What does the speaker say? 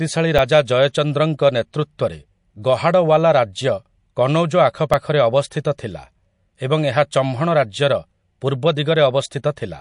ଶକ୍ତିଶାଳୀ ରାଜା ଜୟଚନ୍ଦ୍ରଙ୍କ ନେତୃତ୍ୱରେ ଗହାଡୱାଲା ରାଜ୍ୟ କନୌଜ ଆଖପାଖରେ ଅବସ୍ଥିତ ଥିଲା ଏବଂ ଏହା ଚହ୍ମଣ ରାଜ୍ୟର ପୂର୍ବ ଦିଗରେ ଅବସ୍ଥିତ ଥିଲା ।